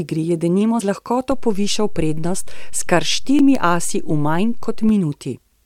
igri je denimo z lahkoto povišal prednost s kar štirimi asi v manj kot minuti.